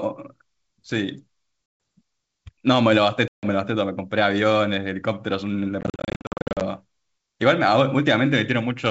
oh, sí, no, me lo gasté me lo gasté todo, me compré aviones, helicópteros, un departamento, pero... Igual me, ahora- últimamente metieron muchos